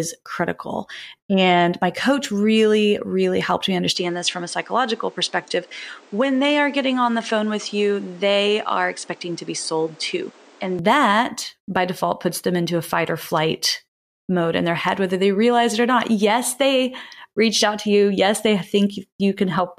critical. And my coach really, really helped me understand this from a psychological perspective. When they are getting on the phone with you, they are expecting to be sold to. And that by default puts them into a fight or flight mode in their head, whether they realize it or not. Yes, they reached out to you. Yes, they think you can help